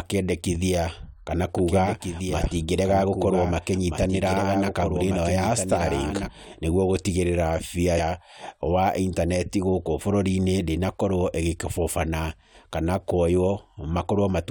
makĩendekithia kana kuuga matingĩrega gũkorwo makĩnyitanĩra na kambuni ĩno ya Starlink. Nĩguo gũtigĩrĩra biacara wendia wa intaneti gũkũ bũrũri-inĩ ndĩnakorwo ĩgĩkũbũbana kana kuoywo makorwo